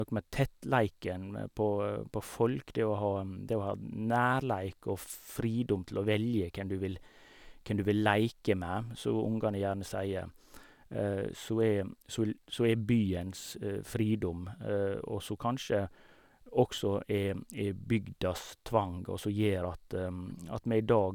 noe med tettleiken med på på folk, det å ha det å ha nærleik og fridom til å velge hvem du vil hvem du vil leke med, som ungene gjerne sier, som er så l som er byens fridom, og som kanskje også er er bygdas tvang, og som gjør at at vi i dag